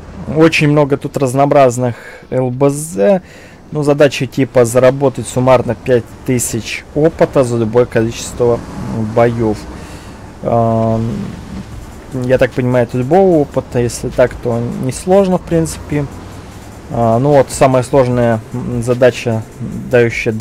Очень много тут разнообразных ЛБЗ. Ну, задача типа заработать суммарно 5000 опыта за любое количество боев. Я так понимаю, это любого опыта. Если так, то несложно, в принципе. А, ну вот, самая сложная задача, дающая